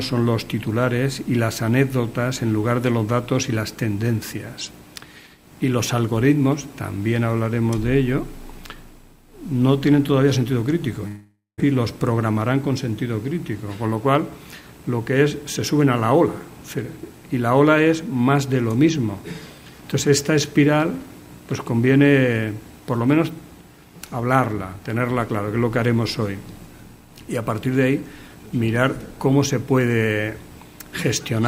son los titulares y las anécdotas en lugar de los datos y las tendencias. Y los algoritmos, también hablaremos de ello, no tienen todavía sentido crítico si los programarán con sentido crítico, con lo cual lo que es se suben a la ola y la ola es más de lo mismo. Entonces esta espiral pues conviene por lo menos hablarla, tenerla clara, que es lo que haremos hoy. Y a partir de ahí mirar cómo se puede gestionar